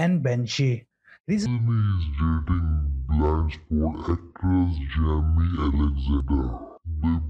and Banshee. Recently, he's dating Blindspot actress Jaimie Alexander. They